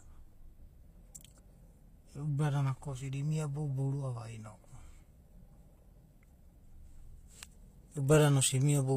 Eu brada naka osidi imia roa’va a’anana, imia